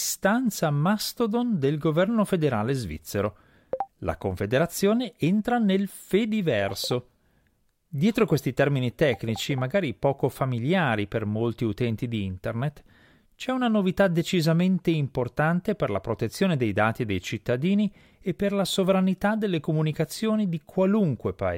l'istanza Mastodon del governo federale svizzero. La Confederazione entra nel Fediverso. Dietro questi termini tecnici, magari poco familiari per molti utenti di Internet, c'è una novità decisamente importante per la protezione dei dati dei cittadini e per la sovranità delle comunicazioni di qualunque